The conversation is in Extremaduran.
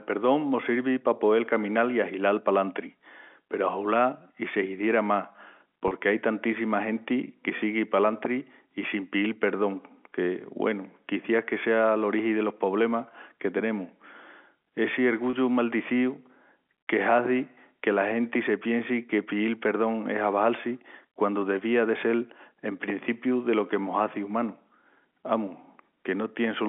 perdón mos sirvi pa poel caminal i ahilal palantri peru axolá i se hizieri más porque ai tantíssima genti que sigui palantri en sin píil perdón que, güenu, quiciás que sea l'origi delos pobremas que tenemus. Essi ergullu maldizíu que hazi que la genti se piensi que piíl perdón es abaxal-si quandu devía de sel el emprencipiu delo que mos hazi umanus. Amus, que no tien